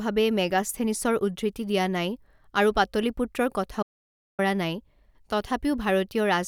মেগাস্থেনিছৰ উদ্ধৃতি দিয়া নাই আৰু পাটলিপুত্ৰৰ কথাও কৰা নাই, তথাপিও ভাৰতীয়